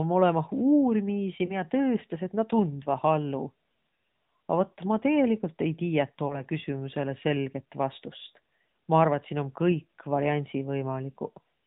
om olõmah uurmiisi, tõõstasõq, et nä tundvaq hallu, a vat ma tegeligult ei tiiäq toolõ küsümüsele selget vastust. Ma arva, et siin um kõik variandsiq võimaliguq.